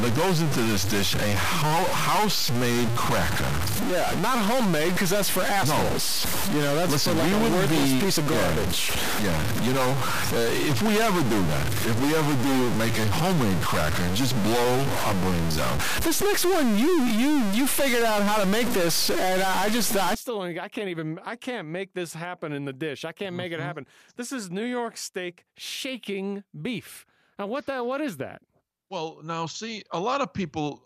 that goes into this dish a ho- house-made cracker. Yeah, not homemade because that's for assholes. No. You know, that's Listen, for like a worthless be, piece of garbage. Yeah, yeah, you know, uh, if we ever do that, if we ever do make a homemade cracker, just blow our brains out. This next one, you you you figured out how to make this, and I, just I still I can't even I can't make this happen in the dish. I can't make mm-hmm. it happen. This is New York steak shaking beef. Now what that what is that? Well, now see, a lot of people